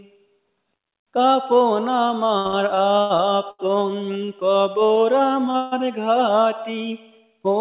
কাপন আমার আপন কবর আমার ঘাটি